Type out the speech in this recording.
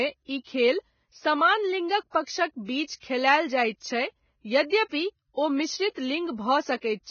ई खेल समान लिङ्गक पक्षक बीच खेलायल जायत छै यद्यपि ओ मिश्रित लिंग भऽ सकैत